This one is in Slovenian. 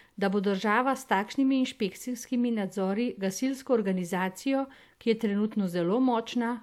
da bo država s takšnimi inšpekcijskimi nadzori gasilsko organizacijo, ki je trenutno zelo močna,